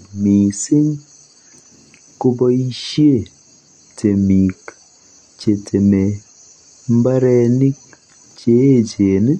koboisie temik cheteme mbaronik cheechen